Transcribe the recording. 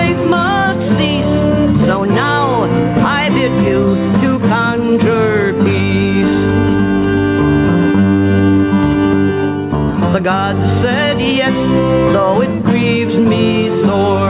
must cease. So now I bid you to conjure peace. The gods said yes though it grieves me sore.